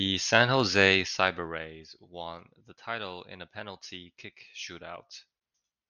The San Jose CyberRays won the title in a penalty kick shootout.